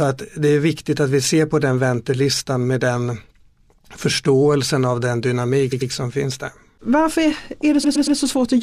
att det är viktigt att vi ser på den väntelistan med den förståelsen av den dynamik som finns där. Varför är det så svårt att